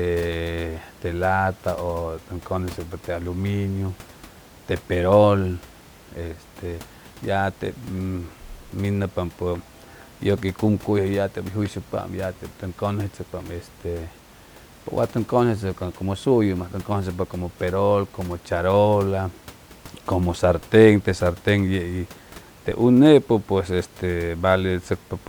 Te te lata ʉ ʉn cʉnʉsechʉcpa te aluminiu te perol este ya tep minʉpampʉ yʉqui cuycuyjʉ ya tep hʉy juyshucpaam ya tep tʉn cʉnʉsechʉcpaam te wa tʉn cʉnʉsechʉcaam como suyu mas tʉn cʉnʉsechʉcpa como perol como charola como sarten te sarten yei te unepʉ pues este valechʉcpa